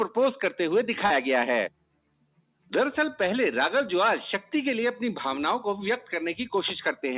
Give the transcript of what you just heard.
propose करते हुए दिखाया गया है दरअसल पहले राघव जुआल शक्ति के लिए अपनी भावनाओं को व्यक्त करने की कोशिश करते